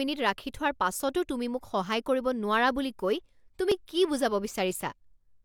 Minute ৰাখি থোৱাৰ পাছতো তুমি মোক সহায় কৰিব নোৱাৰা বুলি কৈ তুমি কি বুজাব বিচাৰিছা?